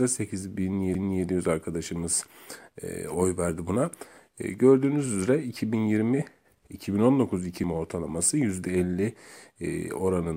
8700 arkadaşımız e, oy verdi buna. E, gördüğünüz üzere 2020 2019-2020 ortalaması %50 oranında